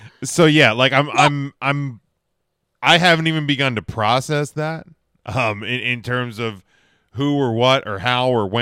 so yeah. Like I'm, I'm, I'm. I haven't even begun to process that. Um, in, in terms of who or what or how or